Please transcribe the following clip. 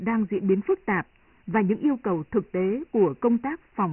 đang diễn biến phức tạp và những yêu cầu thực tế của công tác phòng